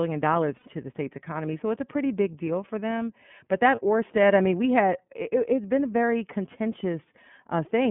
billion into the state's economy. So it's a pretty big deal for them. But that Orsted, I mean, we had, it, has been a very contentious uh, thing,